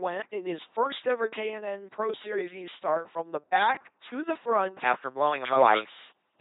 went in his first ever K&N Pro Series E start from the back to the front after blowing a twice. Motor.